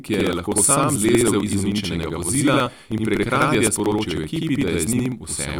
je lahko sam zlezel iz uničenega vozila in prek radia sporočil ekipi, da je z njim vse